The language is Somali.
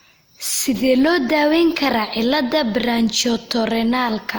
Sidee loo daweyn karaa cilada branchiootorenalka?